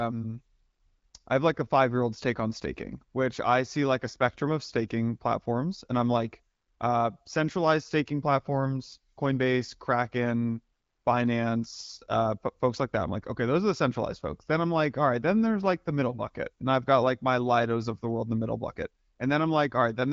um, I have like a five year old's take on staking, which I see like a spectrum of staking platforms, and I'm like uh, centralized staking platforms, Coinbase, Kraken, Binance, uh, f- folks like that. I'm like, okay, those are the centralized folks. Then I'm like, all right, then there's like the middle bucket, and I've got like my Lidos of the world in the middle bucket, and then I'm like, all right, then